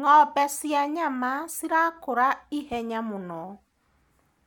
Ngombe cia nyama cirakũra ihenya mũno.